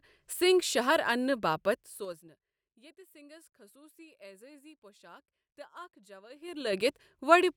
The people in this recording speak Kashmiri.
سِنگھ شہر اننہٕ باپتھ سوزنہٕ ،ییٚتہ سِنگھس خصوصی اعزٲزی پو٘شاخ تہٕ اكھ جوٲہِر لٲگِتھ وۄڈ